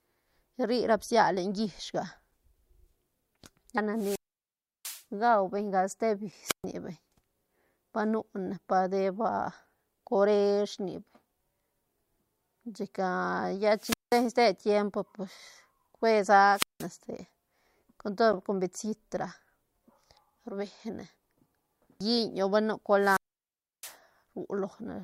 Rri ra bsia len llish ga na gua beñga ste bis rni beñ ba nu ne pa deeb coresh rni beñ chic lla ste tiempo pues cue sacne ste contod con betsit ra rbe ne lliñ o va nu ru lone